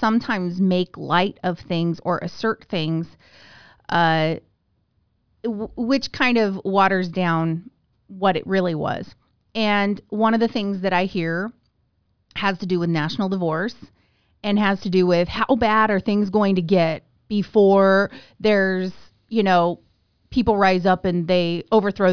sometimes make light of things or assert things, uh, w- which kind of waters down what it really was. And one of the things that I hear has to do with national divorce and has to do with how bad are things going to get before there's, you know, people rise up and they overthrow